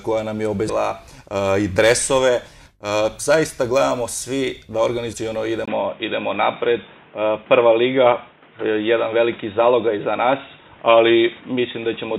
koja nam je obezbedila e, i dresove E, zaista gledamo svi da organizacijono idemo, idemo napred. E, prva liga, je jedan veliki zaloga i za nas, ali mislim da ćemo